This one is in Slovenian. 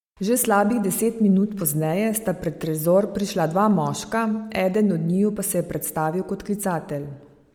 Že slabih deset minut pozneje sta pred trezor prišla dva moška, eden od njiju pa se je predstavil kot klicatelj.